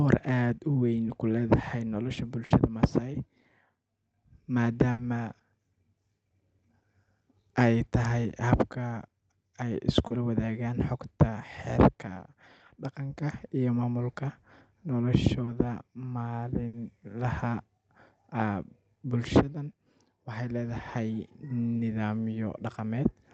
door aad u weyn ku leedahay nolosha bulshada Maasai maadaama ay tahay habka ay iskula wadaagaan xogta, xeerarka dhaqanka, iyo maamulka noloshooda maalinlaha ah. Bulshadan waxay leedahay nidaamyo dhaqameed